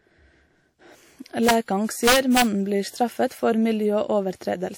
Lekang sier mannen blir straffet for miljøovertredelser.